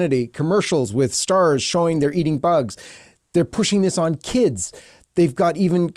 Commercials with stars showing they're eating bugs. They're pushing this on kids. They've got even